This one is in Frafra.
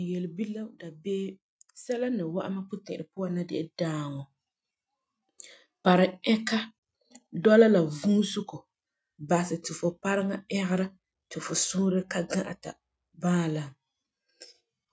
yelebire la dabeem, sɛla n ni wa'am mam puti'irɛ n na de la dãaŋɔ, parum-ɛka dɔla la vuusego basɛ ti fu pareŋa ɛgera ti fu suure ka gã'ata bãalam,